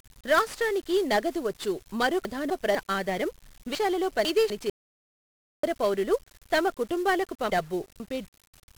రాష్ట్రానికి నగదు వచ్చు మరొక ప్రధాన ఆధారం విదేశాలలో పనిచేసే నగరపౌరులు తమ కుటుంబాలకు పంపే డబ్బు.